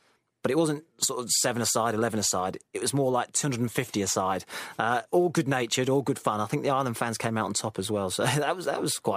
but it wasn't sort of seven aside, 11 aside. It was more like 250 aside. Uh, all good natured, all good fun. I think the Ireland fans came out on top as well. So that was that was quite